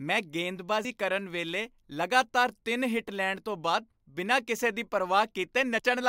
ਮੈਂ ਗੇਂਦਬਾਜ਼ੀ ਕਰਨ ਵੇਲੇ ਲਗਾਤਾਰ ਤਿੰਨ ਹਿੱਟ ਲੈਣ ਤੋਂ ਬਾਅਦ ਬਿਨਾਂ ਕਿਸੇ ਦੀ ਪਰਵਾਹ ਕੀਤੇ ਨੱਚਣ